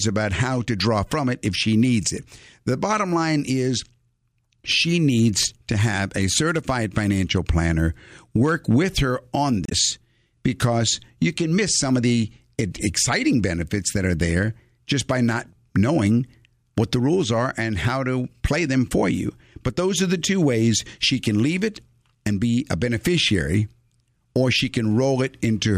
about how to draw from it if she needs it. The bottom line is she needs to have a certified financial planner work with her on this because you can miss some of the exciting benefits that are there just by not knowing what the rules are and how to play them for you. But those are the two ways she can leave it and be a beneficiary, or she can roll it into